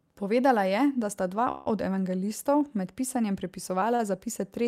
Povedala je, da sta dva od evangelistov med pisanjem prepisovala zapise